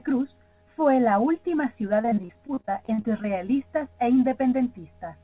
Veracruz fue la última ciudad en disputa entre realistas e independentistas.